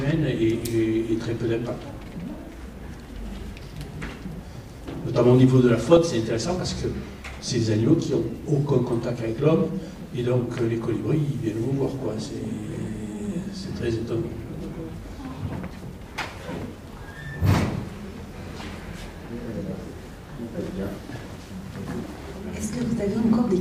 humaines et très peu d'impact. Notamment au niveau de la faute, c'est intéressant parce que ces animaux qui n'ont aucun contact avec l'homme. Et donc euh, les colibris, viennent vous voir, quoi. C'est très étonnant. Est-ce que vous avez encore des